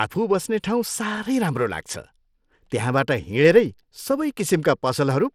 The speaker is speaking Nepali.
आफू बस्ने ठाउँ साह्रै राम्रो लाग्छ। त्यहाँबाट हिँडेरै सबै किसिमका पसलहरू